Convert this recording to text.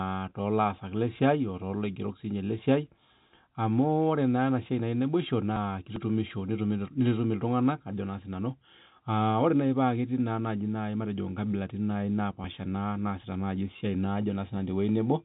too laasak lesiai o tooloigero sii amu kitutumisho nitutum iltunganak. Ore paa ketii naa naaji inkabilaritin napaasha naasita naaji esiai tewueji nebo